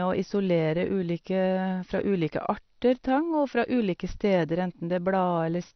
med å isolere ulike fra ulike arter tang, og fra ulike steder, enten det er blad eller